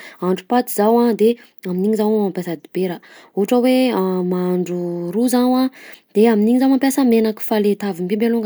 ahandro paty zaho a de amin'igny zaho mampiasa dobera, ohatra hoe mahandro ro zaho de amin'igny zaho mampiasa menaka fa le tavim-biby